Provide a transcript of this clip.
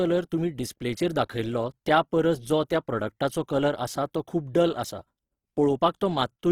Colour तुमी डिसप्लेचेर दाखयल्लो त्या परस जो त्या प्रॉडक्टाचो कलर आसा तो खूब डल आसा. पळोवपाक तो मात्तूय